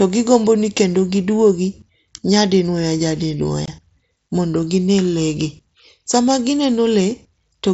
gigombo ni kendo giduogi nya dinuoya nya dinuoya mondo gine le gi. Sama gineno le to